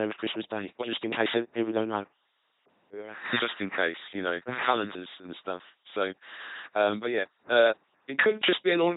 was Christmas Day, what? just in case people don't know. Yeah. just in case, you know, calendars and stuff. So, um, but yeah, uh, it could just be an